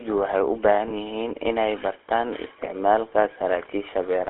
waxay u baahan yihiin inay bartaan isticmaalka saraakiisha beeraha.